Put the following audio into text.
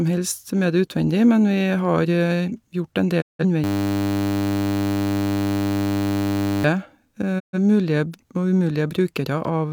helst med det utvendig, men vi har gjort en del innvendig, alle mulige b og umulige brukere av